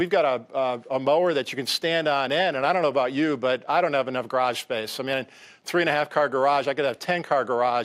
we've got a, a, a, mower that you can stand on in, And I don't know about you, but I don't have enough garage space. I mean, three and a half car garage, I could have 10 car garage